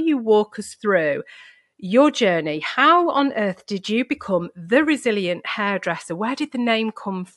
you walk us through your journey? How on earth did you become the resilient hairdresser? Where did the name come